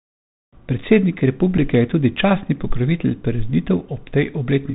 Predsednik republike je tudi častni pokrovitelj prireditev ob tej obletnici.